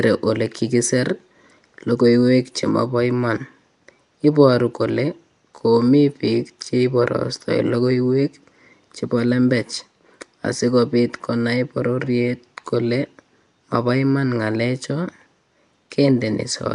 ole kikiser lokoiwek chemabo Iman iboru kole komi biik cheiborostoi lokoiwek chebo lembech asikobit konai bororiet kole maboiman ngalecho kendeni